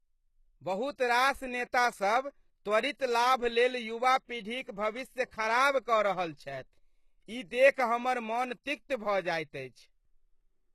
बहुत रास नेतासभ त्वरित लाभ लेल युवा पीढ़ीक भविष्य खराब कऽ रहल छथि, ई देखि हमर मन तिक्त भऽ जाइत अछि।